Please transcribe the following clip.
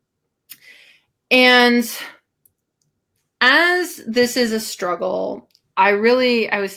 And as this is a struggle, I really I was